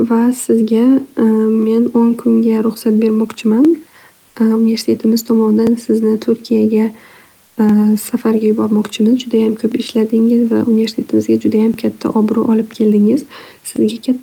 Va sizga men o'n kunga ruhsat bermoqchiman. Universitetimiz tomonidan sizni turkiyaga safarga yubormoqchimiz judayam ko'p ishladingiz va universitetimizga juda katta obro' olib keldingiz. Sizga juda